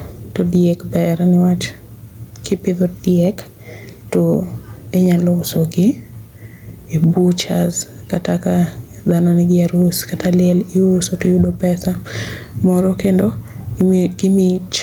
To diek ber ne wach kipidho diek to inyalo usogi e butchers kata ka dhano nigi arus kata liel iuso tiyudo pesa. Moro kendo, gimiyi